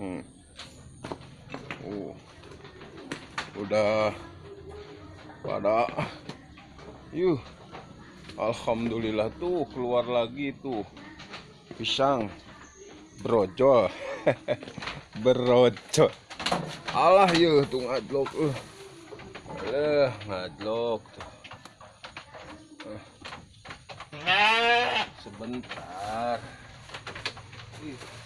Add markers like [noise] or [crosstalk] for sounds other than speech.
uh. udah pada yuh Alhamdulillah tuh keluar lagi tuh pisang brojol [laughs] brojol Allah yuk ya, tuh ngadlok uh. Alah, ngadlok tuh. Uh. Sebentar.